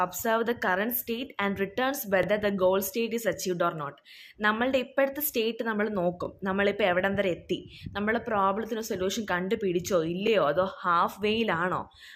observe the current state and returns whether the goal state is achieved or not നമ്മളുടെ ഇപ്പോഴത്തെ state നമ്മൾ നോക്കും നമ്മളിപ്പോൾ എവിടം വരെ എത്തി നമ്മളെ പ്രോബ്ലത്തിന് സൊല്യൂഷൻ കണ്ടുപിടിച്ചോ ഇല്ലയോ അതോ ഹാഫ് വേയിലാണോ